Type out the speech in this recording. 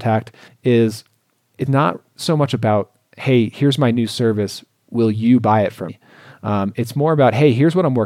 contact is it's not so much about hey, here's my new service, will you buy it from me? Um, it's more about, hey, here's what I'm